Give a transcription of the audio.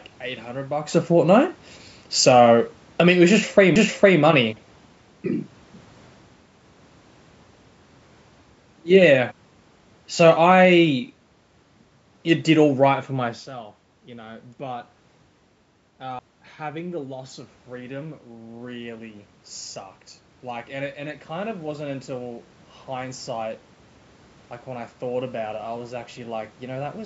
800 bucks a fortnight. So I mean it was just free money. Yeah. So I it did all right for myself, you know, but um having the loss of freedom really sucked. Like and it and it kind of wasn't until hindsight like when I thought about it, I was actually like, you know, that was